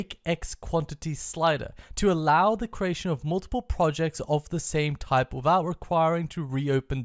X quantity slider to allow the creation of multiple projects of the same type without requiring to reopen